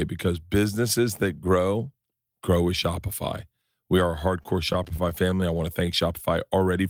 because businesses that grow, grow with Shopify. We are a hardcore Shopify family. I want to thank Shopify already